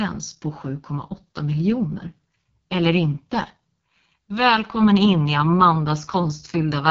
på 7,8 miljoner. Eller inte. Välkommen in i Amandas konstfyllda